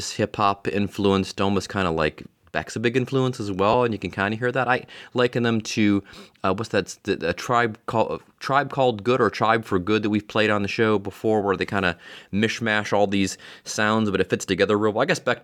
hip hop influenced, almost kind of like Beck's a big influence as well, and you can kind of hear that. I liken them to uh, what's that? A tribe called Tribe Called Good or Tribe for Good that we've played on the show before, where they kind of mishmash all these sounds, but it fits together real well. I guess Beck